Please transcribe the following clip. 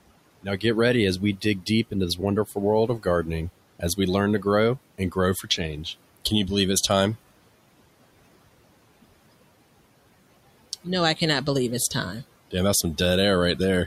Now get ready as we dig deep into this wonderful world of gardening as we learn to grow and grow for change. Can you believe it's time? No, I cannot believe it's time. Damn, that's some dead air right there.